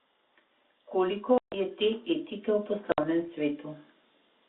Koliko je te etike v poslovnem svetu?